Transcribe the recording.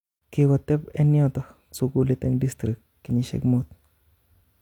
Kigotep en yoton sugulit en district kenyishek muut